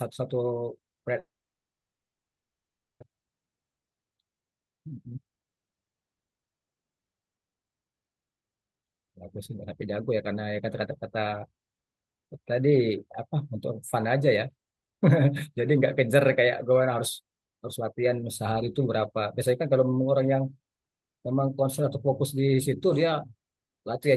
satu-satu fret Bagus sih, tapi jago ya karena ya kata-kata tadi apa untuk fun aja ya. Jadi nggak kejar kayak gue harus harus latihan sehari itu berapa. Biasanya kan kalau memang orang yang memang konsen atau fokus di situ dia latihannya